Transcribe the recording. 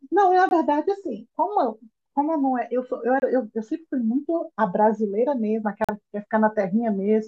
Não, e na verdade, assim, como eu, como eu não é, eu sou, eu era, eu, eu sempre fui muito a brasileira mesmo, aquela que quer ficar na terrinha mesmo.